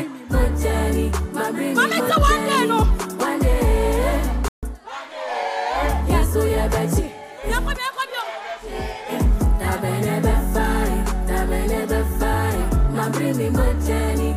bring me more journey,